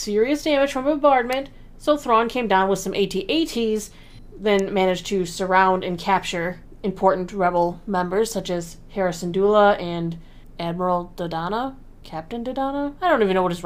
serious damage from bombardment, so Thrawn came down with some AT-ATs, then managed to surround and capture important rebel members such as Hera Syndulla and Admiral Dodonna, Captain Dodonna. I don't even know what his